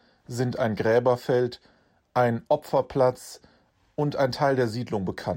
sind ein Gräberfeld, ein Opferplatz und ein Teil der Siedlung bekannt.